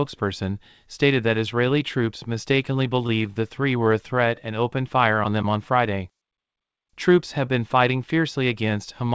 spokesperson, stated that Israeli troops mistakenly believed the three were a threat and opened fire on them on Friday. Troops have been fighting fiercely against